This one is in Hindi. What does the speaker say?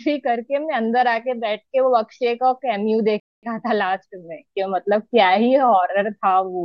करके मैं अंदर आके बैठ के वो अक्षय का कैमियो देखा था लास्ट में कि मतलब क्या ही हॉरर था